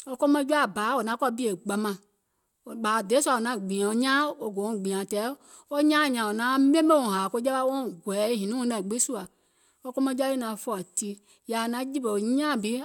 wo kɔmɔjɔaȧ bȧa wò naŋ kɔ̀ ɓìè gbàmȧŋ, ɓȧȧ diè sua wò naŋ gbìɛ̀ŋ nyaaȧŋ, wo gòuŋ gbìȧŋ tɛ̀ɛ̀ wo nyaaȧŋ nyȧȧŋ wò nauŋ ɓemè wouŋ hȧȧ jɛwɛ wo gɔ̀ɛ̀ɛ̀ hinìuŋ nɛ̀ gbiŋ sùȧ wo kɔmɔŋ jɔa wii naŋ fɔ̀ tì, ȧŋ naŋ jìwè wo nyaaŋ bi